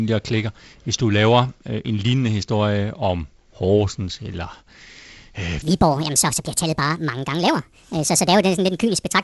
og klikker. Hvis du laver øh, en lignende historie om Horsens eller øh, Viborg, jamen så, så bliver tallet bare mange gange lavere. Øh, så, så det er jo den, sådan lidt en kynisk betragtning